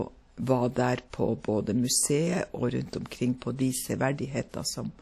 var der på både museet og rundt omkring på de severdigheter som